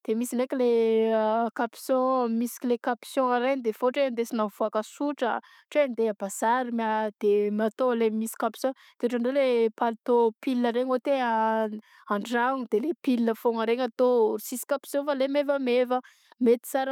de misy ndraiky le kapison misy anle kapison a regny de efa ôtran hoe ndesinao mivaoka sotra ôtran hoe andeha à bazary ma de atao agnle misy kapisô de ôhatra ndray le palitô pull regny ôhatra hoe atragno de pull foagna regny atao tsisy kapison fa le mevamevagna mety sara